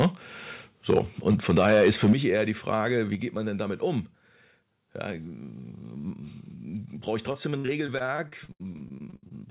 Ne? So, und von daher ist für mich eher die Frage, wie geht man denn damit um? Ja, brauche ich trotzdem ein Regelwerk? Brauche